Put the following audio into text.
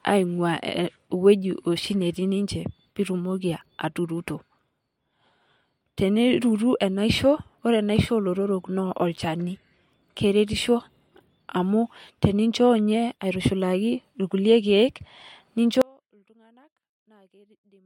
aingua eweji oshi netii ninche pee itumoki aturuto ,tenirutu enaisho ,ore enaisho oolotorok naa olchani ,keretisho amu tenincho ninye aitushulaki irkulie keek nincho